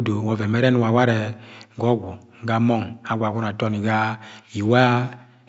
odo wa ọven yẹ ere enuga ware. ọgwu,. mona agwagune atọmi ga iwa